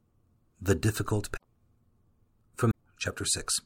The Difficult From chapter 6.